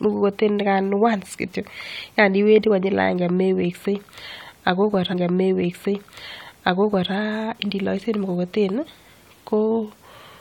mukokoteni nikano once kityok yani iwendii konyil aenge meweksei. Ako Koraa ndiloisen mukokoteni ko